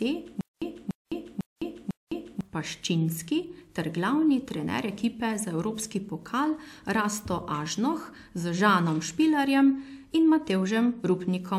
C Paščinski ter glavni trener ekipe za evropski pokal Rasto Ažnoh z Žanom Špilarjem in Matevžem Rupnikom.